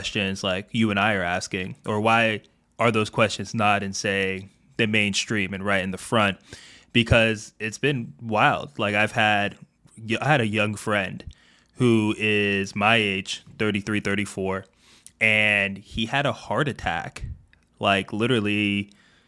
questions like you and I are asking? Or why are those questions not in, say, the mainstream and right in the front? Because it's been wild. Like, I've had, I had a young friend who is my age, 33, 34, and he had a heart attack. Like literally, it